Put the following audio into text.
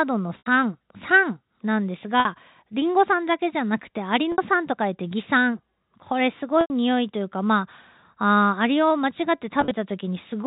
どの酸酸なんですがリンゴ酸だけじゃなくてアリの酸と書いて偽酸これすご匂いというかまああアリを間違って食べた時にすご